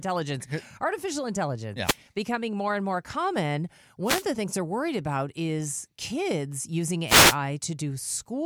intelligence. Artificial intelligence. Yeah. Becoming more and more common. One of the things they're worried about is kids using AI to do schoolwork.